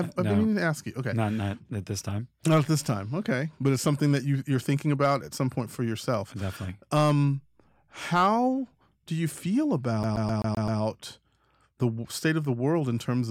I've no. been meaning to ask you. Okay, not not at this time. Not at this time. Okay, but it's something that you you're thinking about at some point for yourself. Definitely. Um, how do you feel about the state of the world in terms